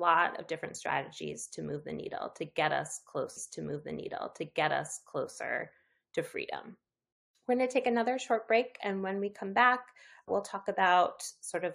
lot of different strategies to move the needle to get us closer to freedom. We're going to take another short break and when we come back, we'll talk about sort of